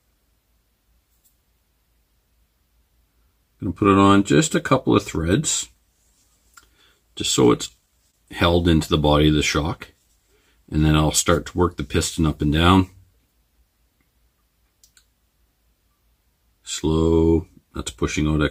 I'm going to put it on just a couple of threads, just so it's held into the body of the shock. And then I'll start to work the piston up and down. slow. That's pushing out